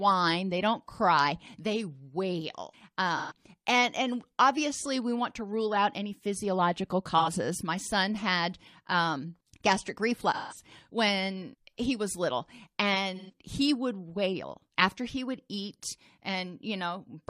whine, they don't cry, they wail. Um, and and obviously we want to rule out any physiological causes. My son had um, gastric reflux when he was little and he would wail after he would eat and you know